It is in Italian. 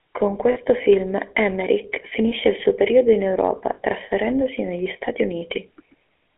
Con questo film Emmerich finisce il suo periodo in Europa, trasferendosi negli Stati Uniti.